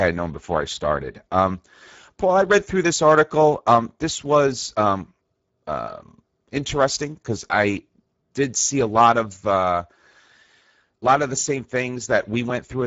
I had known before I started. Um, Paul, I read through this article. Um, this was um, um, interesting because I did see a lot of. Uh, a lot of the same things that we went through